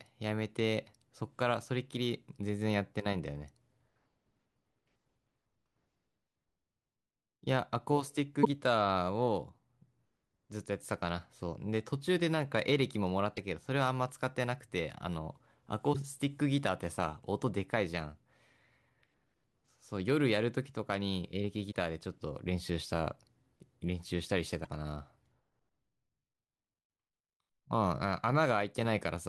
やめて、そっからそれっきり全然やってないんだよね。いや、アコースティックギターをずっとやってたかな。そう。で、途中でなんかエレキももらったけど、それはあんま使ってなくて、あの、アコースティックギターってさ、音でかいじゃん。そう、夜やるときとかにエレキギターでちょっと練習した、練習したりしてたかな。うん、あ穴が開いてないから